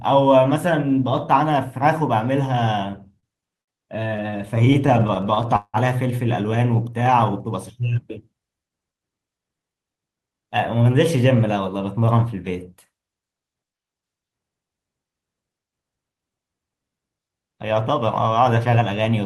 او مثلا بقطع انا فراخ وبعملها آه، فاهيتا ب- بقطع عليها فلفل الوان وبتاع وبتبقى صحيه آه، وما بنزلش جيم لا والله بتمرن في البيت يعتبر اه اقعد اشغل اغاني